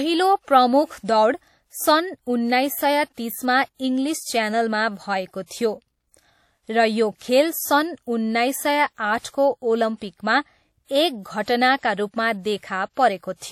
पहिलो प्रमुख दौड सन् उन्नाइस सय तिसमा इङ्लिस च्यानलमा भएको थियो र यो खेल सन् उन्नाइस सय आठको ओलम्पिकमा एक घटनाका रूपमा देखा परेको